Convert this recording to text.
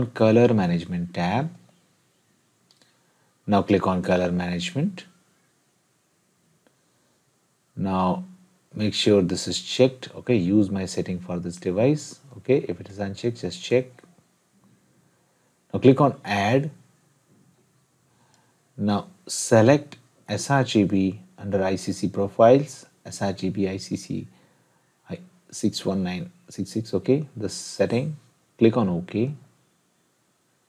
color management tab now click on color management now make sure this is checked okay use my setting for this device okay if it is unchecked just check now click on add now select sRGB under ICC profiles sRGB ICC 61966 okay the setting click on ok